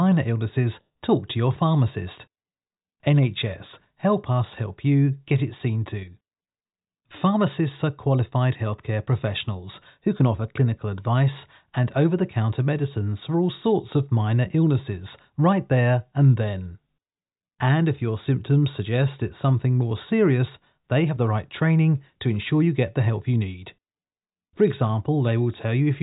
minor illnesses, talk to your pharmacist. NHS, help us help you get it seen to. Pharmacists are qualified healthcare professionals who can offer clinical advice and over the counter medicines for all sorts of minor illnesses, right there and then. And if your symptoms suggest it's something more serious, they have the right training to ensure you get the help you need. For example, they will tell you if